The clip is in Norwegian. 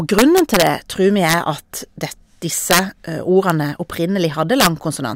Og grunnen til det tror vi er at dett disse ordene opprinnelig hadde lang konsonant.